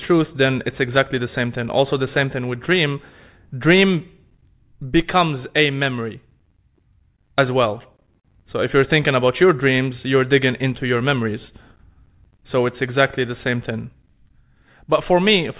truth, then it's exactly the same thing. Also, the same thing with dream. Dream becomes a memory as well. So if you're thinking about your dreams, you're digging into your memories. So it's exactly the same thing. But for me,